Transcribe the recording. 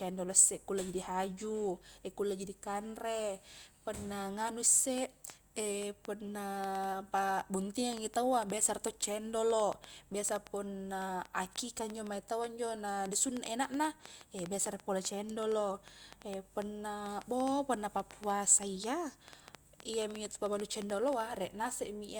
cendolo isse kulle jii di haju, kulle ji dikanre, punna nganu isse, punna pa'buntingang i taua biasa riek to cendolo', biasa punna aqiqah injo mae taua injo na di sunna i anak biasa riek pole cendolo, punna bou punna pappuasa iya iyaminjo tu pabalau cendoloa, riek ngasek mi